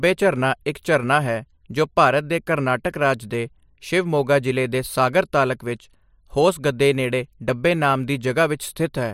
ਝਰਨਾ ਇੱਕ ਝਰਨਾ ਹੈ ਜੋ ਭਾਰਤ ਦੇ ਕਰਨਾਟਕ ਰਾਜ ਦੇ ਸ਼ਿਵਮੋਗਾ ਜ਼ਿਲ੍ਹੇ ਦੇ ਸਾਗਰ ਤਾਲਕ ਵਿੱਚ ਹੋਸਗੱਦੇ ਨੇੜੇ ਡੱਬੇ ਨਾਮ ਦੀ ਜਗ੍ਹਾ ਵਿੱਚ ਸਥਿਤ ਹੈ